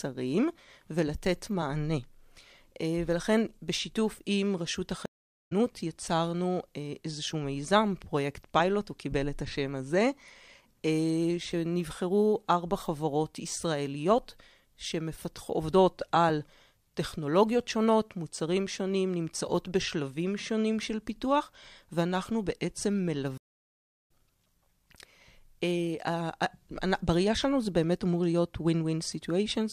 המוצרים, ולתת מענה. אה, ולכן בשיתוף עם רשות החדשנות יצרנו אה, איזשהו מיזם, פרויקט פיילוט, הוא קיבל את השם הזה, שנבחרו ארבע חברות ישראליות שעובדות על טכנולוגיות שונות, מוצרים שונים, נמצאות בשלבים שונים של פיתוח, ואנחנו בעצם מלווים אה, בראייה שלנו זה באמת אמור להיות win-win situation,